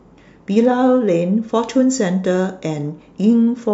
Bilal Lane Fortune Centre and Yin Foh